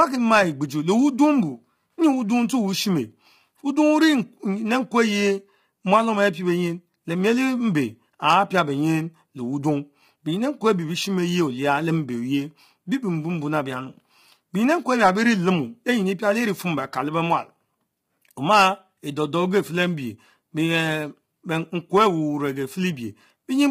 maa Egbuju le wudungbn. enyie wudung tone wusine wirding uce nyon ehh nkwe yie mualom anh pie benyin leque, lemiel Embe apia benym le wudung, benym-kwe abee betshimege ohah le mbe biebie mbuenbuen abianunu, binyin-nkwe abia bene erie fum Ommag lemmo, lenying bakal lee mual, edordor ekefen leh mbiehr, nkwerr ehh wono-woro agefich le-Liebieh benyin